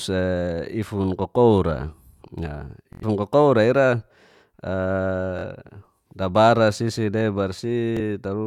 ifun kokoura, ifunkokoura ira dabaras;i debarsi tarus